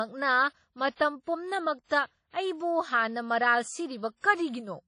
ꯄꯨꯝꯅꯃꯛꯅ ꯃꯇꯝ ꯄꯨꯝꯅꯃꯛꯇ ꯑꯩꯕꯨ ꯍꯥꯟꯅ ꯃꯔꯥꯜ ꯁꯤꯔꯤꯕ ꯀꯔꯤꯒꯤꯅꯣ?